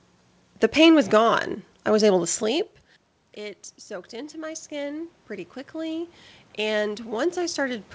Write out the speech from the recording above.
the pain was gone. I was able to sleep. It soaked into my skin pretty quickly. And once I started putting